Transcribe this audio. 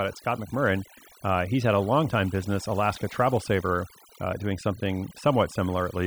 it, Scott McMurren, uh, he's had a long time business, Alaska Travel Saver, uh, doing something somewhat similar at